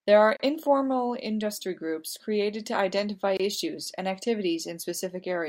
There are informal industry groups created to identify issues and activities in specific